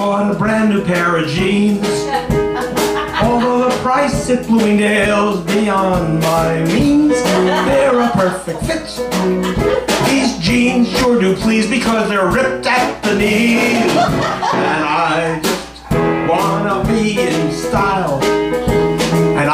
bought a brand new pair of jeans. Although the price at Bloomingdale's beyond my means, they're a perfect fit mean, sure do please, because they're ripped at the knees. And I just wanna be in style. And